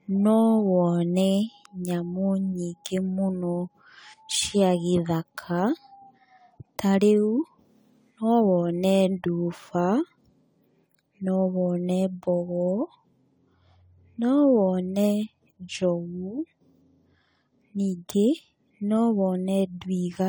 no wone nyamũ nyingĩ mũno cia gĩthaka, tarĩu no wone nduba, no wone, mbogo, no wone njogu, ningĩ no wone ndwiga,